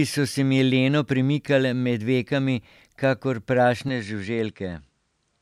so se mi leno premikale med vekami kakor prašne žuželke.